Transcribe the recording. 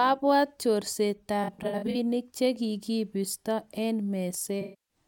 koabwat chorseta robinik che kikibisto wng meset